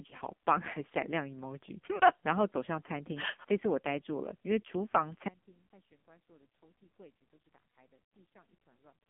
己好棒，还闪亮 emoji。然后走向餐厅，这次我呆住了，因为厨房、餐这